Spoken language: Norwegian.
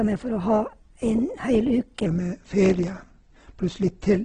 meg for å ha en hel uke med ferie pluss litt til.